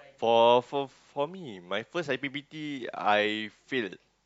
for for for me my first I_P_P_T I fail